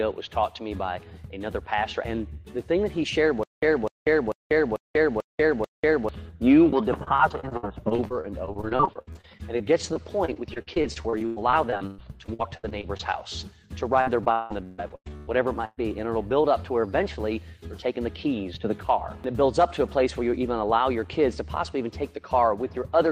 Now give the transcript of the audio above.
It was taught to me by another pastor. And the thing that he shared was you will deposit into this over and over and over. And it gets to the point with your kids to where you allow them to walk to the neighbor's house, to ride their bike in the driveway, whatever it might be. And it'll build up to where eventually they're taking the keys to the car. And it builds up to a place where you even allow your kids to possibly even take the car with your other